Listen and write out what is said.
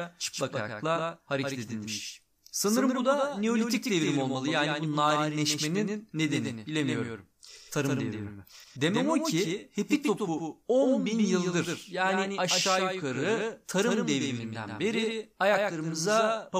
çıplak ayakla hareket edilmiş. Sanırım bu da Neolitik devrim olmalı. Yani bu narinleşmenin nedeni. Bilemiyorum. Tarım devrimi. Demem o ki hepi topu 10 bin yıldır yani aşağı yukarı tarım devriminden beri ayaklarımıza